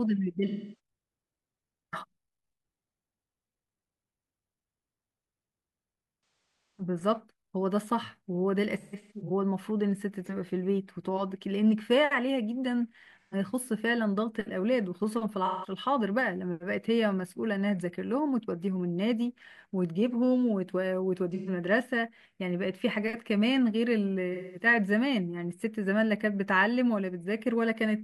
انه يديلها بالظبط هو ده الصح وهو ده الاساس وهو المفروض ان الست تبقى في البيت وتقعد ك- لان كفايه عليها جدا يخص فعلا ضغط الاولاد وخصوصا في العصر الحاضر بقى لما بقت هي مسؤوله انها تذاكر لهم وتوديهم النادي وتجيبهم وتو... وتوديهم المدرسه يعني بقت في حاجات كمان غير ال... بتاعه زمان يعني الست زمان لا كانت بتعلم ولا بتذاكر ولا كان